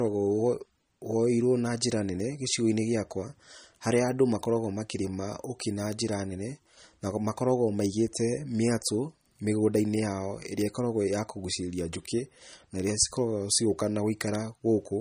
wo woeirwo na jĩra nene gĩcigoinĩ gĩakwa, harĩa andũ makoragwo makĩrĩma ũkĩ na njĩra nene na makoragwo maigĩte mĩatũ, mĩgũndainĩ yao, ĩrĩa ĩkoragwo ya kũgucĩrĩria njũkĩ, na iria cikoragwo cigĩũka na gũikara gũkũ